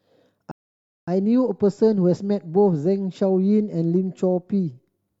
I knew a person who has met both Zeng Shouyin and Lim Chor Pee